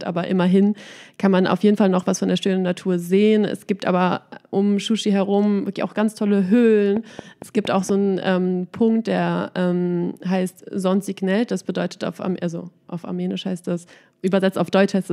aber immerhin kann man auf jeden Fall noch was von der schönen Natur sehen. Es gibt aber um Shushi herum wirklich auch ganz tolle Höhlen. Es gibt auch so einen ähm, Punkt, der ähm, heißt Sonsignelt. Das bedeutet auf, also auf Armenisch heißt das übersetzt auf Deutsch heißt